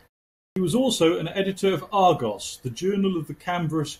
He was also an editor of "Argos", the journal of the Canberra